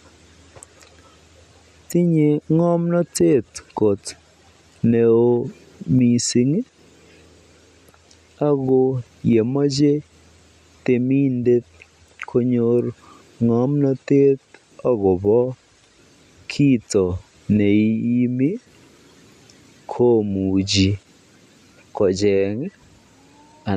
tinye ngomnotet kot neo mising ak ko yemoche temindet konyor ngomnotet ak kobo kiit neimi komuchi kocheng